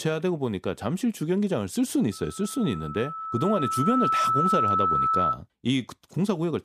구체화되고 보니까 잠실 주경기장을 쓸 수는 있어요. 쓸 수는 있는데 그동안에 주변을 다 공사를 하다 보니까 이 공사 구역을